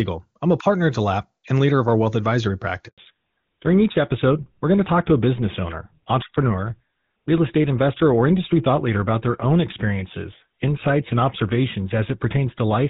Siegel. I'm a partner at DeLap and leader of our wealth advisory practice. During each episode, we're going to talk to a business owner, entrepreneur, real estate investor, or industry thought leader about their own experiences, insights, and observations as it pertains to life,